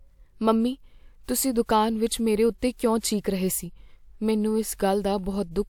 Mummy! ਤੁਸੀਂ ਦੁਕਾਨ ਵਿੱਚ ਮੇਰੇ ਉੱਤੇ ਕਿਉਂ ਚੀਕ ਰਹੇ ਸੀ, ਮੈਨੂੰ ਇਸ ਗੱਲ ਦਾ ਬਹੁਤ